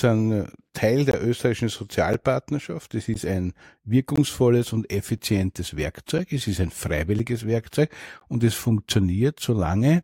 sind äh, Teil der österreichischen Sozialpartnerschaft. Es ist ein wirkungsvolles und effizientes Werkzeug. Es ist ein freiwilliges Werkzeug und es funktioniert, solange